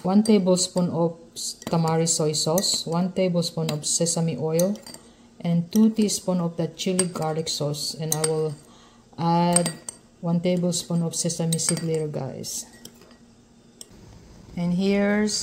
1 tablespoon of tamari soy sauce, 1 tablespoon of sesame oil, and 2 teaspoon of the chili garlic sauce and I will add 1 tablespoon of sesame seed later guys and here's